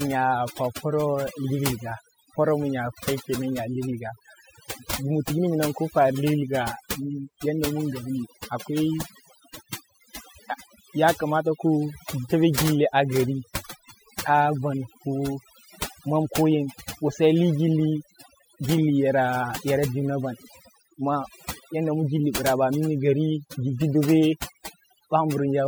nya poroh lig lilliga, poro mu’nya page kenan, nya lig lilliga, gimi tigni mina kin fari lig ligga ni yada mun gabni akwai yakamata ki tebe gilli a gari, a ban ki mam koyen gilli, bo suya li gilli, gilli yara dimna ban kuma yanda mu gilli bira ba a mimi gari giti dobe bamburum yara